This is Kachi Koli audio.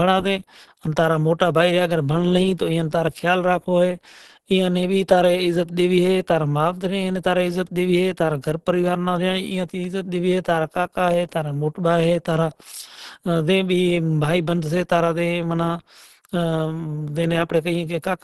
بھنڑاوے اور تارا موٹا بھائی بھنڑ لئیں تو ان تار خیال رکھوا ھوئے ۔ ایئون وی تارے عزت دیوی ھے تارا ماؤ نی عزت دیوی ھے تار گھر پریوار مہ ریہوئے ان بی عزت دیوی ھے تارا کا کا ھے تار موٹبا ھے تارے اے بھی بھائی بن شے تار آوے اے من ۔ تے اینے آپڑے کہیے کہ کا